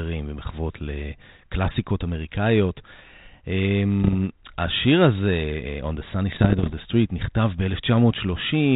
ומחוות לקלאסיקות אמריקאיות. אמ, השיר הזה, On the Sunny Side of the Street, נכתב ב-1930,